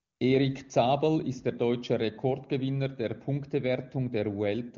Erik Zabel ist der deutsche Rekordgewinner der Punktewertung der Vuelta.